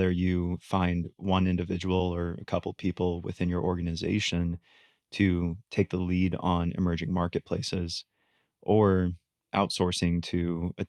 you find one individual or a couple people within your organization to take the lead on emerging marketplaces or outsourcing to a